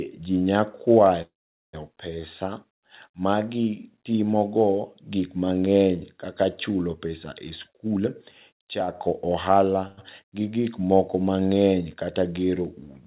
jii nyakwayo pesa magitimogo gik mang'eny kaka chulo pesa e skul, chako ohala, gi gikmoko mang'eny kata gero udi.